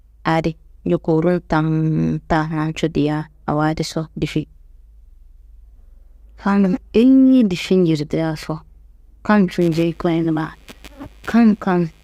adi nju, koworrun tam taa namcu diya awo adiso difi. Hal eyiyi difi njirdeaso, kam kinjeyi koyin baa. Kam kam